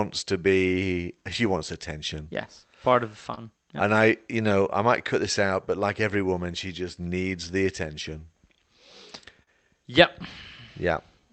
wants to be. She wants attention. Yes, part of the fun. Yep. And I, you know, I might cut this out, but like every woman, she just needs the attention. Yep. Yeah.